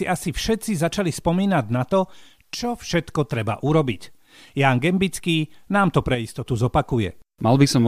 asi všetci začali spomínať na to, čo všetko treba urobiť. Jan Gembický nám to pre istotu zopakuje. Mal by som